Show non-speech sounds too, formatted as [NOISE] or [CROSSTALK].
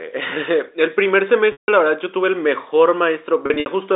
[LAUGHS] El primer semestre, la verdad, yo tuve el mejor maestro. Venía justo de